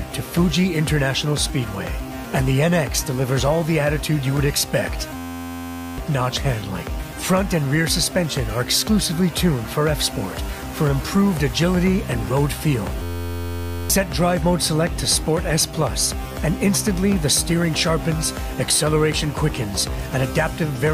to Fuji International Speedway, and the NX delivers all the attitude you would expect, top notch handling. Front and rear suspension are exclusively tuned for F Sport for improved agility and road feel. Set drive mode select to Sport S Plus and instantly the steering sharpens, acceleration quickens, and adaptive variable